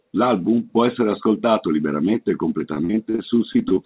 L'album può essere ascoltato liberamente e completamente sul sito